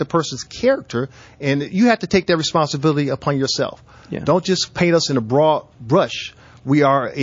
the person's character, and you have to take that responsibility upon yourself. Yeah. Don't just paint us in a broad brush. We are